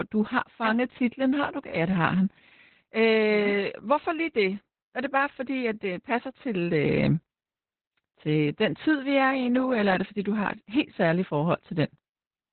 du har fanget ja. titlen, har du? Ja, det har han. Øh, mm. hvorfor lige det? Er det bare fordi, at det passer til, øh, til den tid, vi er i nu, eller er det fordi, du har et helt særligt forhold til den?